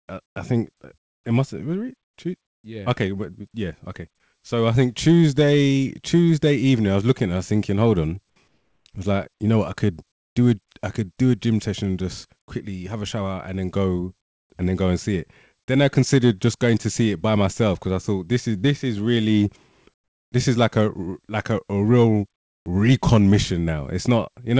uh, I think uh, it must have was it Tuesday. Yeah. Okay. But, yeah. Okay. So I think Tuesday Tuesday evening, I was looking. I was thinking, hold on I was like, you know what, I could do a I could do a gym session, just quickly have a shower, and then go and then go and see it. Then I considered just going to see it by myself because I thought this is this is really this is like a like a, a real recon mission now. It's not you know